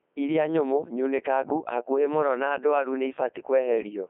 Iria nyũmũ, nyunĩkangu, hakuhĩ mũno na ndwaru nĩibatie kweherio